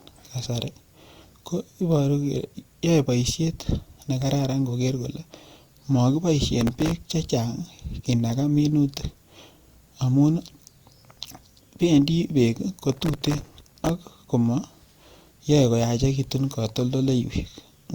kasari ko iboru kele yoei boishet nekararan koker kole makiboishen beek chechang' kenaka minutik amun bendi beek kotutin ak kumayoei koyachikitun katoldoleiwek